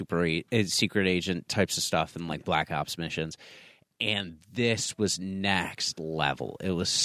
super uh, secret agent types of stuff and like black ops missions. And this was next level. It was